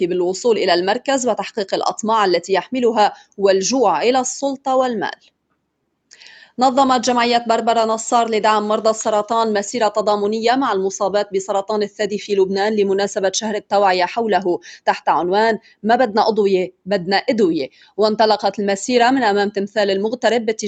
بالوصول إلى المركز وتحقيق الأطماع التي يحملها والجوع إلى السلطة والمال نظمت جمعية بربرة نصار لدعم مرضى السرطان مسيرة تضامنية مع المصابات بسرطان الثدي في لبنان لمناسبة شهر التوعية حوله تحت عنوان ما بدنا أضوية بدنا أدوية وانطلقت المسيرة من أمام تمثال المغترب باتجاه